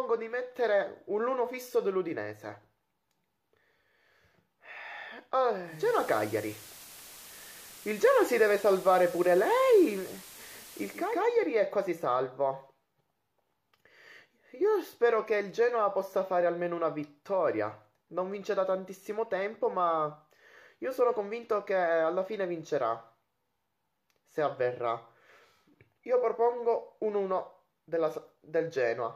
di mettere un luno fisso dell'Udinese. Uh, Genoa Cagliari. Il Genoa si deve salvare pure lei. Il Cagliari è quasi salvo. Io spero che il Genoa possa fare almeno una vittoria. Non vince da tantissimo tempo, ma io sono convinto che alla fine vincerà. Se avverrà. Io propongo un 1 della, del Genoa,